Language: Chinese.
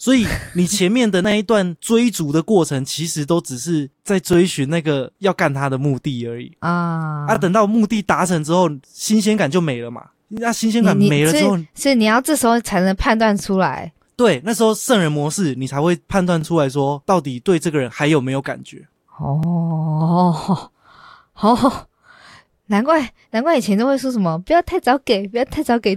所以你前面的那一段追逐的过程，其实都只是在追寻那个要干他的目的而已啊！啊，等到目的达成之后，新鲜感就没了嘛。那新鲜感没了之后，所以你要这时候才能判断出来。对，那时候圣人模式，你才会判断出来说，到底对这个人还有没有感觉？哦，好。难怪难怪以前都会说什么不要太早给，不要太早给